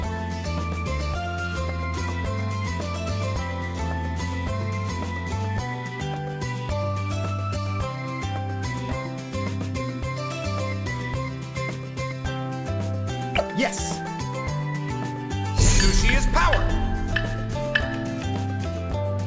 Yes! Sushi is power!